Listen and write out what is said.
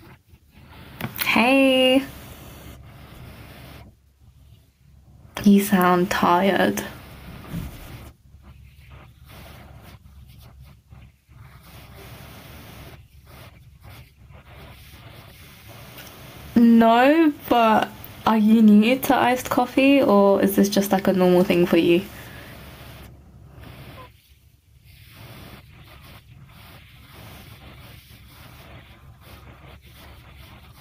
Hey, you sound tired. No, but are you new to iced coffee or is this just like a normal thing for you?